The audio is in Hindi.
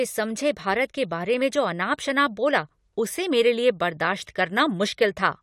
समझे भारत के बारे में जो अनाप शनाप बोला उसे मेरे लिए बर्दाश्त करना मुश्किल था।